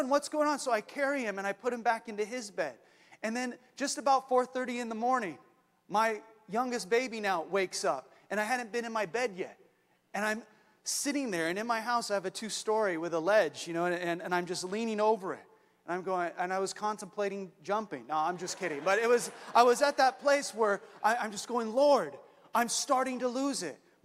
what's going on? So I carry him and I put him back into his bed. And then just about 4:30 in the morning, my youngest baby now wakes up, and I hadn't been in my bed yet. And I'm sitting there, and in my house, I have a two-story with a ledge, you know, and, and, and I'm just leaning over it. And I'm going, and I was contemplating jumping. No, I'm just kidding. But it was, I was at that place where I, I'm just going, Lord, I'm starting to lose it.